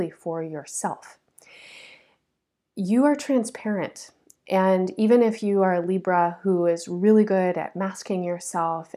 for yourself? You are transparent and even if you are a Libra who is really good at masking yourself